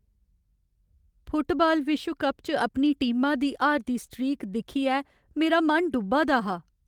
Football विश्व cup च अपनी टीमा दी हारदी स्ट्रीक दिक्खियै मेरा मन डुब्बा दा हा।